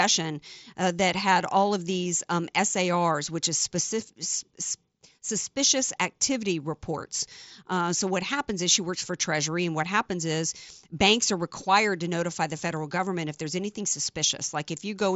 possession uh, that had all of these um, SARs, which is specific, sp- suspicious activity reports. Uh, so, what happens is she works for Treasury, and what happens is banks are required to notify the federal government if there's anything suspicious. Like if you go